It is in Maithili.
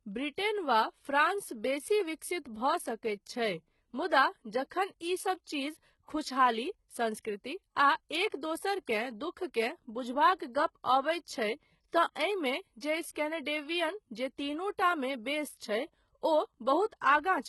ब्रिटेन वा फ्रांस बेसी विकसित भऽ सकैत छै मुदा जखन ई सब चीज खुशहाली, संस्कृति आ एक दोसरकेँ दुःखकेँ बुझबाक गप अबैत छै तँ एहिमे जे स्केनेडेवियन जे तीनूटा मे बेस छै, ओ बहुत आगाँ